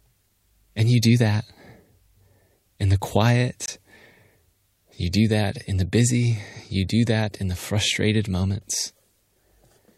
And you do that in the quiet you do that in the busy, you do that in the frustrated moments.